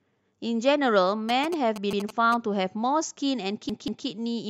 in general man have been found to have more skin and kidney